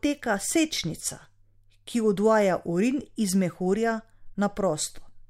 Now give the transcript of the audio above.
poteka sečnica, ki odvaja urin iz mehurja na prosto.